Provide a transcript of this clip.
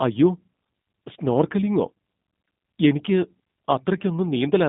അയ്യോ, സ്നോർക്കെലിങ്ങോ? എനിക്ക് അത്രയ്ക്കൊന്നും നീന്തൽ